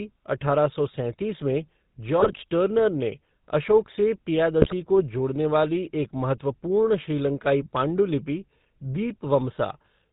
अठारह सौ सैंतीस में, जॉर्ज टर्नर ने अशोक से पियादसी को जोड़ने वाली एक महत्वपूर्ण श्रीलंकाई पांडुलिपि, दीपवमसा,